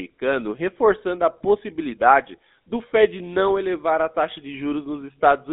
norte-americano reforçando a possibilidade do Fed não elevar a taxa de juros nos Estados